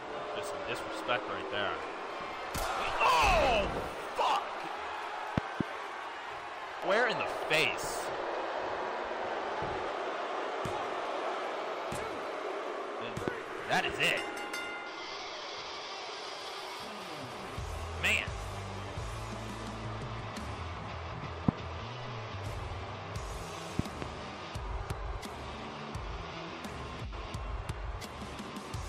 Just some disrespect right there. Oh, fuck! Where in the face? that is it. Man.